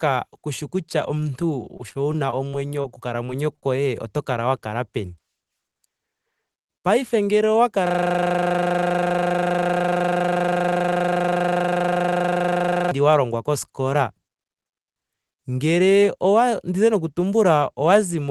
kushi kutya omuntu sho wuna omwenyo oku kalamwenyo koye ot kala wa kala peni. Piafe ngele owa kala ndi wa longwa koskola. ngele owa. nda dhini oku tumbula owa zimo